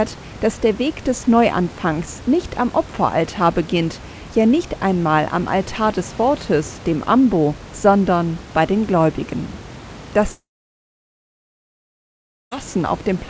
dass der Weg des Neuanfangs nicht am Opferaltar beginnt, ja nicht einmal am Altar des Wortes, dem Ambo, sondern bei den Gläubigen. Das geschlossen auf dem